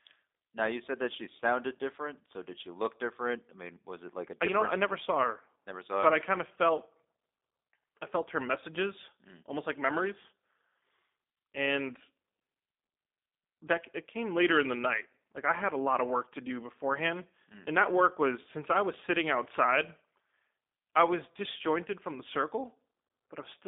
Now, you said that she sounded different. So did she look different? I mean, was it like a different... You know, I never saw her. Never saw her. But I kind of felt... I felt her messages, mm. almost like memories. And that it came later in the night like I had a lot of work to do beforehand, mm. and that work was since I was sitting outside, I was disjointed from the circle, but I was still